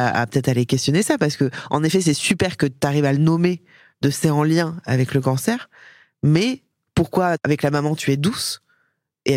à, peut-être aller questionner ça parce que, en effet, c'est super que tu arrives à le nommer de c'est en lien avec le cancer, mais pourquoi avec la maman tu es douce et